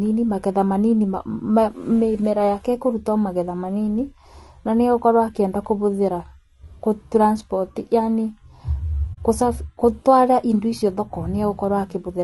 tũnini magetha manini mĩmera yake ĩkũruta o magetha manini na nĩ ekwenda gũkorwo akĩbũthĩra transport, yani kũtwara irio icio thoko nĩ egũkorwo akĩbũthĩra